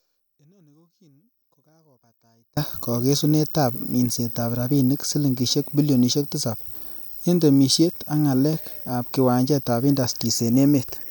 kogesunetab minsetab rabinik silingisiek bilionisiek Tisap en temisiet ak ngalek ab kiwanjetab indastris en emet.